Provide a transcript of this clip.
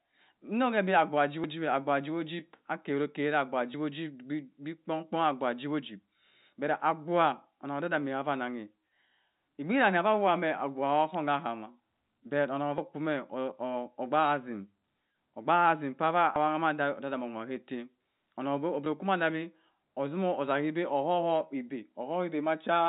mo ke bi abgubha ojiwi oji, akar akara abgubha ajiwi oji, be kpon-kpon abgubha ajiwi oji, dut odan-danni annan ka, obgh dani afu awowa me k'ohhom abgubha kafa ahama but onnon ovo oko mẹ obak atsim kava awanna mada be damo ke ettem onnon oku maada bi otzimo oza iba ohowo iba macha